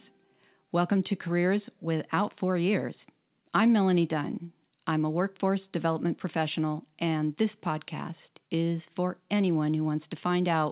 Welcome to Careers Without Four Years. I'm Melanie Dunn. I'm a workforce development professional, and this podcast is for anyone who wants to find out